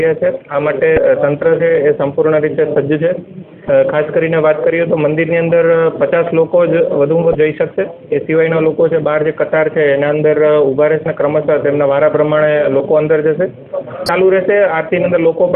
રહ્યા છે આ માટે તંત્ર છે એ સંપૂર્ણ રીતે સજ્જ છે ખાસ કરીને વાત કરીએ તો મંદિરની અંદર પચાસ લોકો જ વધુમાં જઈ શકશે એ સિવાયના લોકો છે બહાર જે કતાર છે એના અંદર ઊભા રહેશે અને ક્રમશઃ તેમના વારા પ્રમાણે લોકો અંદર જશે ચાલુ રહેશે આરતીની અંદર લોકો